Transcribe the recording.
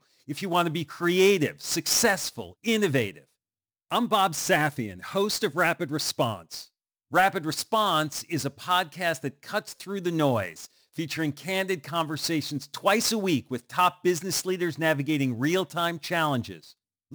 if you want to be creative, successful, innovative? I'm Bob Safian, host of Rapid Response. Rapid Response is a podcast that cuts through the noise, featuring candid conversations twice a week with top business leaders navigating real time challenges.